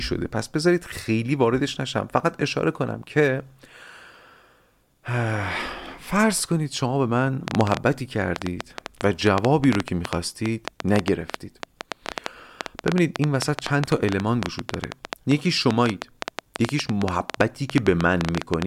شده پس بذارید خیلی واردش نشم فقط اشاره کنم که فرض کنید شما به من محبتی کردید و جوابی رو که میخواستید نگرفتید ببینید این وسط چند تا المان وجود داره یکی شمایید یکیش محبتی که به من میکنید